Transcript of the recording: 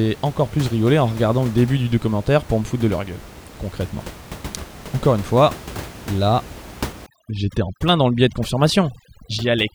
encore plus rigoler en regardant le début du documentaire pour me foutre de leur gueule, concrètement. Encore une fois, là, j'étais en plein dans le biais de confirmation. J'y allais